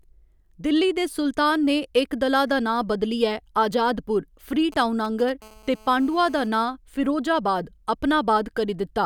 दिल्ली दे सुल्तान ने एकदला दा नांऽ बदलियै आजादपुर, फ्रीटाउन आह्ंगर, ते पांडुआ दा नांऽ फिरोजाबाद, अपना बाद, करी दित्ता।